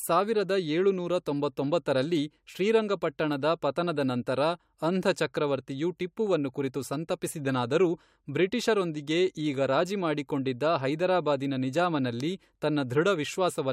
ಸಾವಿರದ ಏಳುನೂರ ತೊಂಬತ್ತೊಂಬತ್ತರಲ್ಲಿ, ಶ್ರೀರಂಗಪಟ್ಟಣದ ಪತನದ ನಂತರ, ಅಂಧ ಚಕ್ರವರ್ತಿಯು ಟಿಪ್ಪುವನ್ನು ಕುರಿತು ಸಂತಪಿಸಿದನಾದರೂ ಬ್ರಿಟಿಷರೊಂದಿಗೆ ಈಗ ರಾಜಿ ಮಾಡಿಕೊಂಡಿದ್ದ ಹೈದರಾಬಾದಿನ ನಿಜಾಮನಲ್ಲಿ ತನ್ನ ದೃಢವಿಶ್ವಾಸವನ್ನು